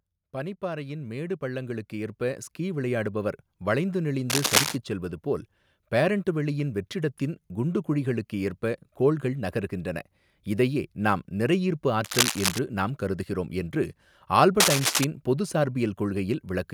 பனிப்பாறையின் மேடுபள்ளங்களுக்கேற்ப ஸ்கீ விளையாடுபவர் வளைந்து நெளிந்து சறுக்கிச் செல்வதுபோல் பேரண்ட் வெளியின் வெற்றிடத்தின் குண்டு குழிகளுக்கேற்ப கோள்கள் நகர்கின்றன இதையே நாம் நிறையீர்ப்பு ஆற்றல் என்று நாம் கருதுகிறோம் என்று ஆல்பர்ட் ஐன்ஸ்ட்டீன் பொது சார்பியல் கொள்கையில்